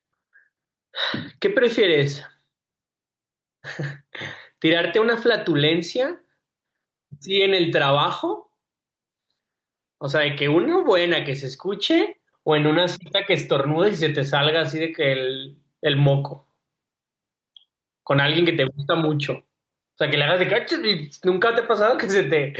¿Qué prefieres? ¿Tirarte una flatulencia? Sí, en el trabajo. O sea, de que una buena que se escuche o en una cita que estornudes y se te salga así de que el, el moco. con alguien que te gusta mucho. O sea, que le hagas de que, "Ah, y nunca te ha pasado que se te,